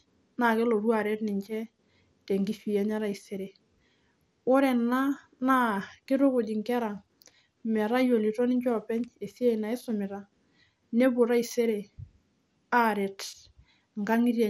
naa kelotu aret ninche tenkishui enye etaisere. Wore ena naa kitukuj inkera metayiolito ninche oopeny esiai naisumita, nepuo taisere aaret inkangitie